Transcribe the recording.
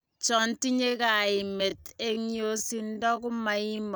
Chon tinye kaimet en yosindo komaimaksei